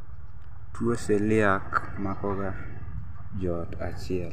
tuwo celiac makoga joot achiel